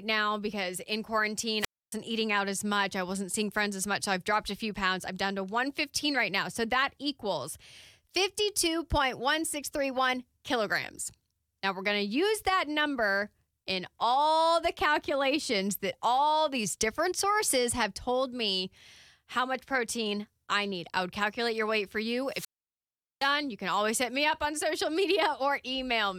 now, because in quarantine, wasn't eating out as much, I wasn't seeing friends as much. So, I've dropped a few pounds. I'm down to 115 right now. So, that equals 52.1631 kilograms. Now, we're going to use that number in all the calculations that all these different sources have told me how much protein I need. I would calculate your weight for you. done, you can always hit me up on social media or email